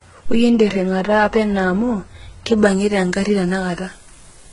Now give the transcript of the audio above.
ointrring; ata peno amuu kibang'ita engarri tenakata